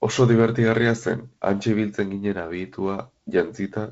Oso dibertigarria zen, hantxe ibiltzen ginen abitua jantzita